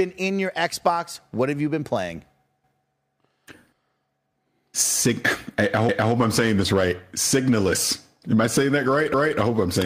been in your Xbox? What have you been playing? Sig- I hope I'm saying this right. Signalus. Am I saying that right? I hope I'm saying